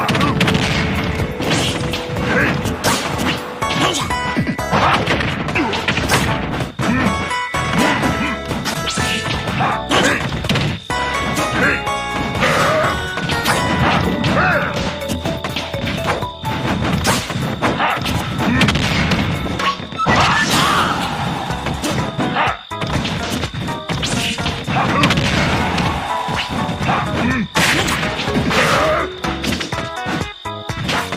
Ah!